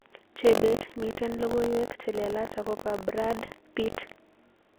Chebet miten logoiwek chelelach akobo Brad Pitt